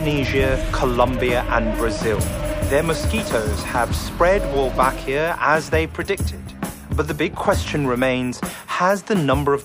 Indonesia, Colombia and Brazil. Their mosquitoes have spread Wolbachia as they predicted. But the big question remains, has the number of